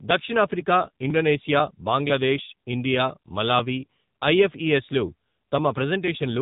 దక్షిణాఫ్రికా, Indonesia, Bangladesh, India, Malawi, ఐఎఫ్ఈఎస్‌లు తమ ప్రెజంటేషన్లు